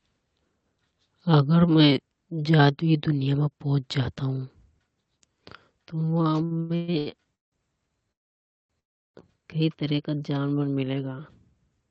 अगर में जादुई दुनिया में पहुंच जाता हु तो वहां में कई तरह का जानवर मिलेगा